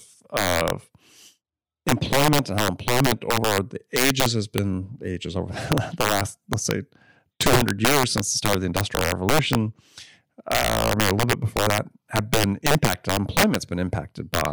of employment and how employment over the ages has been ages over the last let's say 200 years since the start of the industrial revolution uh, or maybe a little bit before that have been impacted employment's been impacted by